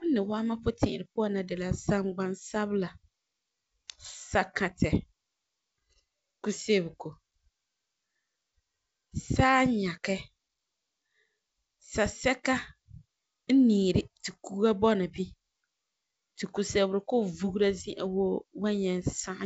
n ni wa'am mam puti'irɛ na de la sangbnsabela, sakãtɛ, kusebeko ,saa n nyakɛ, sasɛka n niiri ti kuga bɔna bini ti kusebeko kɔ'ɔm vugera zi'a woo wan nyaŋɛ sagum